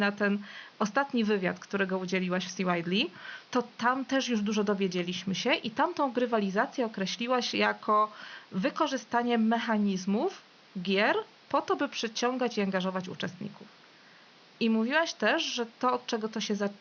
na ten ostatni wywiad, którego udzieliłaś w Sea Widely, to tam też już dużo dowiedzieliśmy się i tamtą grywalizację określiłaś jako wykorzystanie mechanizmów gier po to, by przyciągać i angażować uczestników. I mówiłaś też, że to, od czego to się